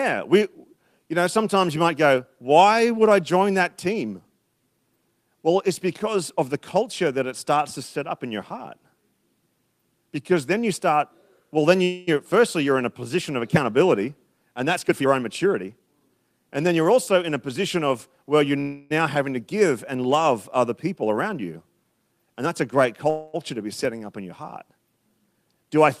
yeah, we, you know, sometimes you might go, why would I join that team? Well, it's because of the culture that it starts to set up in your heart. Because then you start, well, then you firstly, you're in a position of accountability, and that's good for your own maturity. And then you're also in a position of, well, you're now having to give and love other people around you. And that's a great culture to be setting up in your heart. Do I